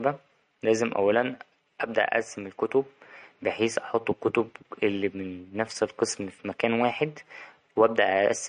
لازم أولا أبدأ أاقسم الكتب بحيث أحط الكتب اللي من نفس القسم في مكان واحد وأبدأ أاقسم